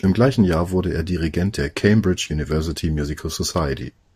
Im gleichen Jahr wurde er Dirigent der "Cambridge University Musical Society".